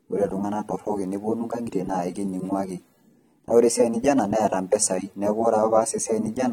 Ore iltung'ana torrok enepuonu ingang'itie naaikening'u ake. Naa ore esiai niji ena neeta mpesai neaku ore ake paas esiai nijo ena